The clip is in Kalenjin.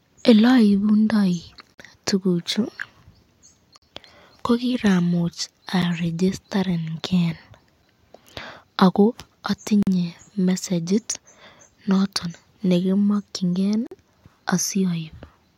eleimundoi tuguuk chu ko kiramuch arigistaren gee ago otinye mesegit noton negimokyingee asioib